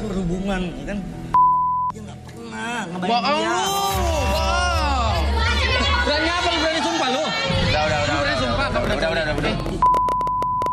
berhubungan, ya kan? Dia gak pernah, ngebayangin Boang dia. Bohong Berani apa lo berani sumpah lo? Udah, udah, udah. Berani sumpah, udah, udah, udah, udah.